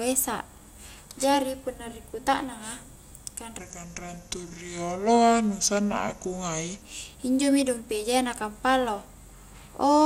esa jari punna ri kutaknangnga kanre-kanreang tu rioloa nu sanna a ku a'ngai injomi dumpi eja na kampalo ou